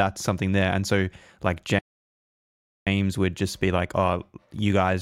that's something there. And so, like, James would just be like, oh, you guys